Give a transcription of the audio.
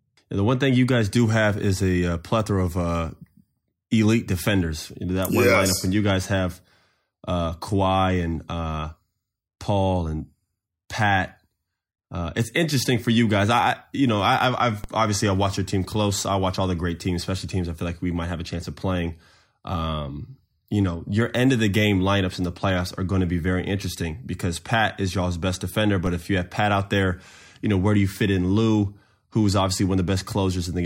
And the one thing you guys do have is a, uh, plethora of uh, elite defenders. You that one yes. lineup, and you guys have uh, Kawhi and uh, Paul and Pat. Uh, it's interesting for you guys. I, you know, I, have obviously I watch your team close. I watch all the great teams, especially teams I feel like we might have a chance of playing. Um, you know, your end of the game lineups in the playoffs are going to be very interesting because Pat is y'all's best defender. But if you have Pat out there, you know, where do you fit in Lou? who was obviously one of the best closers in the